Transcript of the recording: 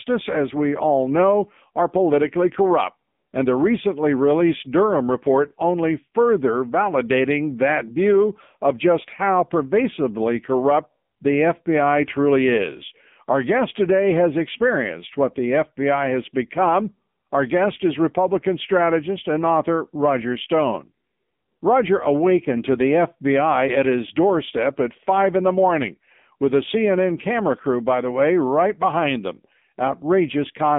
as we all know, are politically corrupt, and the recently released Durham report only further validating that view of just how pervasively corrupt the FBI truly is. Our guest today has experienced what the FBI has become. Our guest is Republican strategist and author Roger Stone. Roger awakened to the FBI at his doorstep at 5 in the morning, with a CNN camera crew, by the way, right behind them. Outrageous